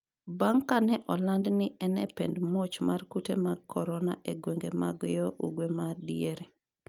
bang' kane olandi ni en e pend muoch mar kute mag korona e gwenge mag yo ugwe ma diere